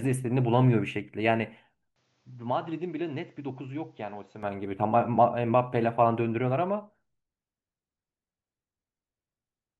istediğini bulamıyor bir şekilde. Yani Madrid'in bile net bir dokuzu yok yani Osimhen gibi. Tam Ma- Mbappe'yle falan döndürüyorlar ama